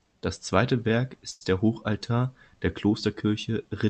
Das zweite Werk ist der Hochaltar der Klosterkirche